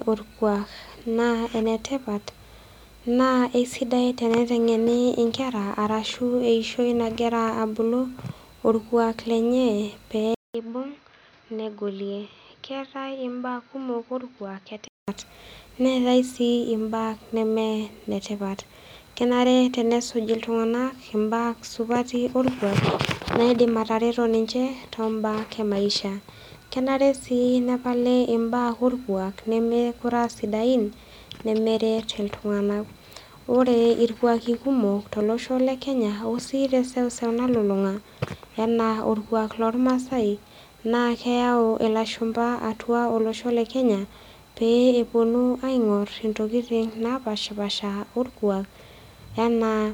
orkuak naa netipat naa esidai teniteng'ene enkera arashu eyishoi nagira abulu orkuak lenye peyie ebug negolie keetae embaa kumok ore orkuak naa ene tipat netai sii mbaa neme netipat kenare tenisuj iltung'ana mbaa supati orkuak naidimi atareto ninje too mbaa ee maisha kenare sii nepali mbaa orkuak nemekure aa sidain nemeret iltung'ana ore irkuaki kumok tolosho lee Kenya osi te sewuseu nalulung'a enaa orkuak loormasai naa kayau elashumba atua olosho le Kenya pee epuonu aing'or ntokitin napashipasha orkuak enaa